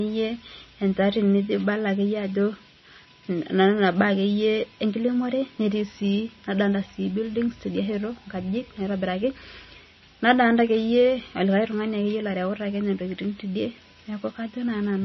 enjati naibala ajo enkiremore, nadolita inkajijik nadolita sii oltung'ani oreuta ntokiting tesiadi teidie